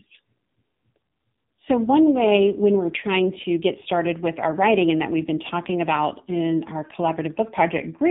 So, one way when we're trying to get started with our writing and that we've been talking about in our collaborative book project